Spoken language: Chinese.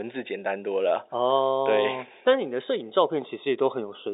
字简单多了哦，对。但是你的摄影照片其实也都很有水